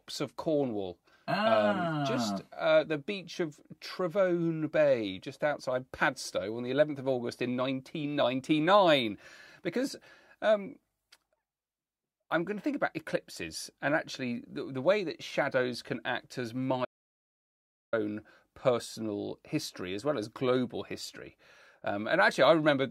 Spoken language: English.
of Cornwall. Ah. Um, just ah. uh, the beach of Trevone Bay, just outside Padstow, on the 11th of August in 1999. Because um, I'm going to think about eclipses and actually the, the, way that shadows can act as milestones own personal history as well as global history. Um, and actually, I remember